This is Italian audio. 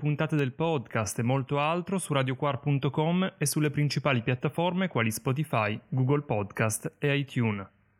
puntate del podcast e molto altro su radioquar.com e sulle principali piattaforme quali Spotify, Google Podcast e iTunes.